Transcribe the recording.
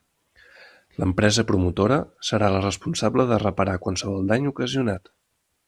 L'empresa promotora serà la responsable de reparar qualsevol dany ocasionat.